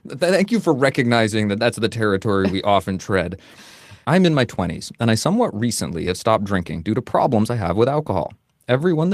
Thank you for recognizing that that's the territory we often tread. I'm in my 20s, and I somewhat recently have stopped drinking due to problems I have with alcohol. Everyone